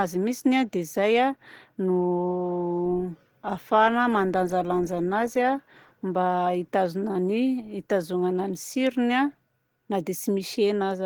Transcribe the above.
anazy mihitsiny a. Dia izay a no ahafahana mandanjalanja anazy a mba hitazona ny hitazomanana ny tsirony a na dia tsy misy hena aza.